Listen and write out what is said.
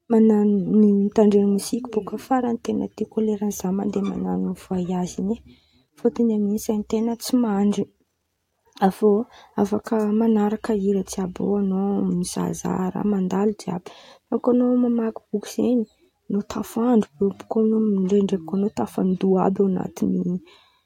Man̈ano mitandren̈y mozika bôka faran̈y tiako leran̈y za mandeha man̈ano voaiazy in̈y fôtiny amin̈'in̈y zen̈y ten̈a tsy mandry, avy eo afaka man̈araka hira jiàby ao an̈ao. Mizahazaha raha mandeha mandalo jiàby fa koa an̈ao mamaky boky zen̈y an̈ao tafandry be bôka eo an̈ao ndraindraiky koa an̈ao tafandoa àby an̈aty